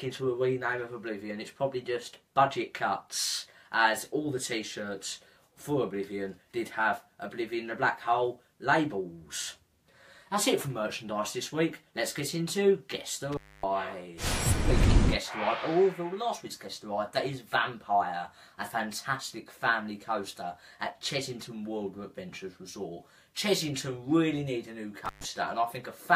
to a rename of Oblivion, it's probably just budget cuts, as all the t shirts for Oblivion did have Oblivion the Black Hole labels. That's it for merchandise this week. Let's get into Guess the Ride. Speaking of Guess the Ride, I will reveal last week's Guess the Ride, that is Vampire, a fantastic family coaster at Chessington World of Adventures Resort. Chessington really need a new coaster and I think a